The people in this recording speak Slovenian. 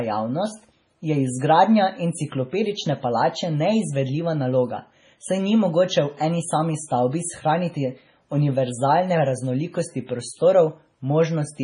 javnost, je izgradnja Enciklopedične palače neizvedljiva naloga, saj ni mogoče v eni sami stavbi shraniti univerzalne raznolikosti prostorov, možnosti